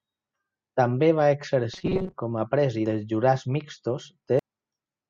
També va exercir com a president dels Jurats Mixtos de